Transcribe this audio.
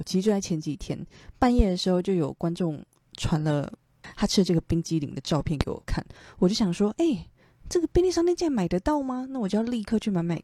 其实就在前几天半夜的时候，就有观众传了他吃这个冰激凌的照片给我看。我就想说，哎，这个便利商店竟然买得到吗？那我就要立刻去买买